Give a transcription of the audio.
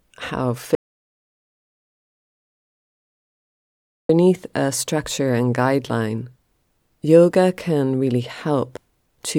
how fitness underneath a structure and guideline. Yoga can really help to